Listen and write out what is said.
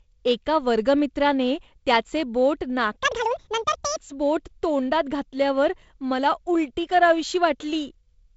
एका वर्गमित्राने त्याचे बोट नाकात घालून नंतर तेच बोट तोंडात घातल्यावर मला उलटी करावीशी वाटली.